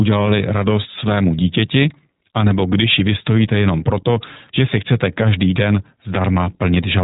udělali radost svému dítěti – anebo když ji vystojíte jenom proto, že si chcete každý den zdarma plnit